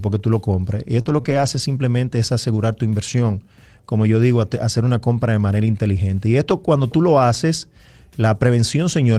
después que tú lo compres. Y esto lo que hace simplemente es asegurar tu inversión, como yo digo, hacer una compra de manera inteligente. Y esto cuando tú lo haces, la prevención, señores,